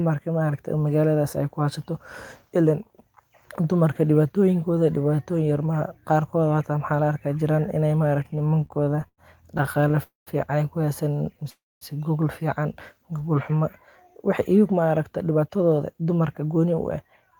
dumarka maaragte oo magalada kuhaysato, ileen dumarka dibaatoyinkooda dibaatoyin yar maaha, qaarkooda waxaa la arkaa ineey jiraan nimankooda daqaala fican ku haysanin, mise gogol fican gogol xuma, wax iyaga maaragte dibaatadooda dumarka gooni u eh